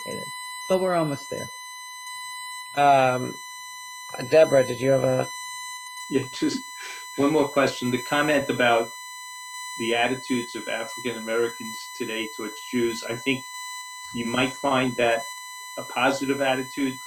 but we're almost there. Um, uh, Deborah, did you have a? Yeah, just one more question. The comment about the attitudes of African Americans today towards Jews, I think you might find that a positive attitude